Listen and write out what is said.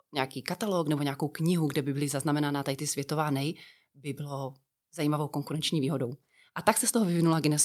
nějaký katalog nebo nějakou knihu, kde by byly zaznamenána tady ty světová nej, by bylo zajímavou konkurenční výhodou. A tak se z toho vyvinula Guinnessova